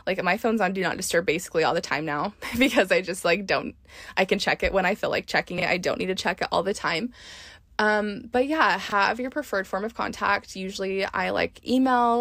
like, my phone's on Do Not Disturb basically all the time now because I just, like, don't, I can check it when I feel like checking it. I don't need to check it all the time. Um, but yeah, have your preferred form of contact. Usually I like email.